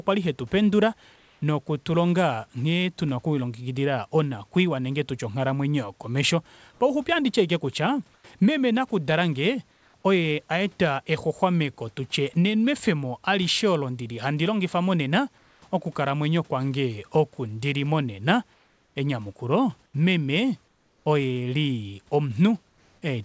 kwali hetupendula noku tulonga nghene tuna okwiilongekidila onakwiiwa ile tututye ongahalamwenyo yokomesho. Pauxupi ohanditi ashike kutya, meme nakudalange oye aeta exwaxwameko tutye nenwefemo alishe olo ndili handi longifa monena okukalamwenyo kwange oko ndilimonena, enyamukulo meme oye eli omnhu